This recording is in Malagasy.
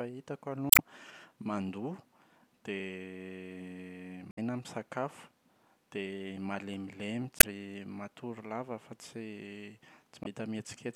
an an, dia mifanoroka vody ry zareo Dia mietsiketsika ny rambony, mifampa- miara milalao eny. T-Tsy dia tena hoe m-miresaka ry zareo moa izany, tsy ohatra hoe n- tsy ohatra ny